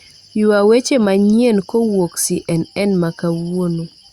Ywa weche manyien kowuok c.n.n makawuono